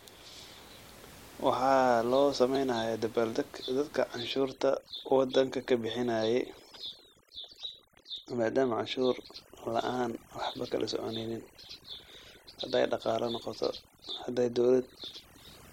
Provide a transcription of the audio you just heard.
Waxaa loo sameyni haaya dabaal dag dadka cashuurta kuwa dalka kabixinaayo, maadama cashuur laan waxba kala soconeynin, hadaay daqaala noqoto, hadaay dowlada